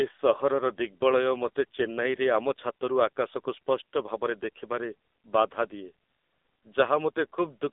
ସହରର ଦିଗ୍‌ବଳୟ ମୋତେ ଚେନ୍ନାଇରେ ଆମ ଛାତରୁ ଆକାଶକୁ ସ୍ପଷ୍ଟ ଭାବରେ ଦେଖିବାରେ ବାଧା ଦିଏ, ଯାହା ମୋତେ ଖୁବ୍